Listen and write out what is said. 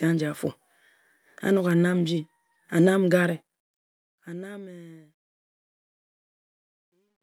anji a-fo, a-nam nji, a-nam ngara, a-nam ee a-nam eyim mbi